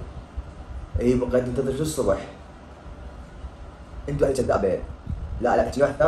اي بقيت انتظرك الصبح انت وحده كذابه لا لا تحكي لي واحد